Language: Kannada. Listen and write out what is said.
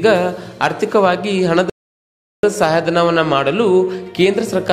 ಆರ್ಥಿಕವಾಗಿ ಹಣದ ಸಹಾಯಧನವನ್ನು ಮಾಡಲು ಕೇಂದ್ರ